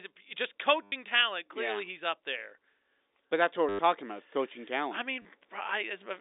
be just coaching talent. Clearly, yeah. he's up there. But that's what we're talking about: is coaching talent. I mean, I, as,